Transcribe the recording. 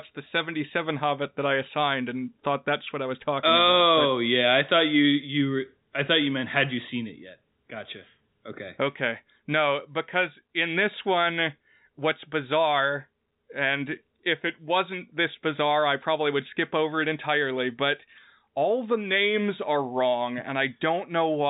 the 77 Hobbit that I assigned and thought that's what I was talking oh, about. Oh, yeah. I thought you, you, I thought you meant had you seen it yet. Gotcha. Okay. Okay. No, because in this one, what's bizarre, and if it wasn't this bizarre, I probably would skip over it entirely, but all the names are wrong, and I don't know